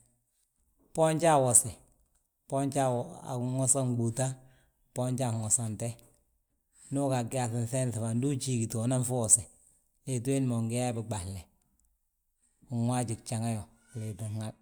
fboonja a wose, fboonji a ginwosa gbúuta, fboonja a ginwosante. Ndu ga a gyaaŧin ŧeenŧe ndu ujiigite, unan fi wose, liiti wiindi ma win gi yaaye biɓalle. Win waaji jaŋayo a liitin hal.